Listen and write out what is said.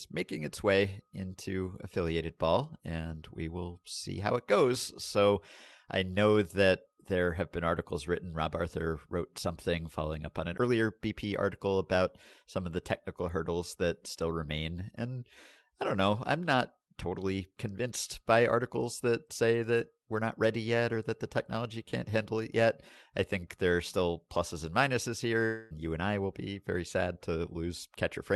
making its way into affiliated ball and we will see how it goes so i know that there have been articles written. Rob Arthur wrote something following up on an earlier BP article about some of the technical hurdles that still remain. And I don't know, I'm not totally convinced by articles that say that we're not ready yet or that the technology can't handle it yet. I think there are still pluses and minuses here, you and I will be very sad to lose catcher